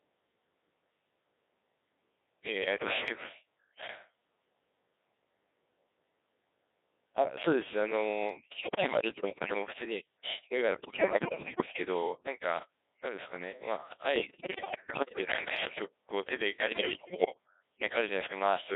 えーありがとうございます。あ、そうです。あの、機会もあると思う、あの、普通に、もう今だと機会もあると思うんですけど、なんか、なんですかね。まあ、あえて、あえて なんかちょっとこう手でガリガリこう、なんかあるじゃないですか、回す